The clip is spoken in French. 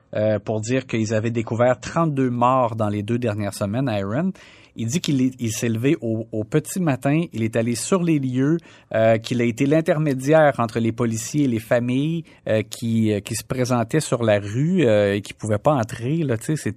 euh, pour dire qu'ils avaient découvert 32 morts dans les deux dernières semaines à Iron. Il dit qu'il s'est levé au, petit matin, il est allé sur les lieux, euh, qu'il a été l'intermédiaire entre les policiers et les familles euh, qui, se présentaient sur la rue et qui ne pouvaient pas entrer.